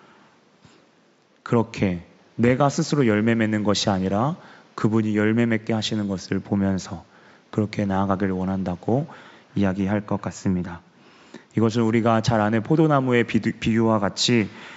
그렇게 내가 스스로 열매 맺는 것이 아니라 그분이 열매 맺게 하시는 것을 보면서 그렇게 나아가길 원한다고 이야기할 것 같습니다. 이것은 우리가 잘 아는 포도나무의 비유, 와 같이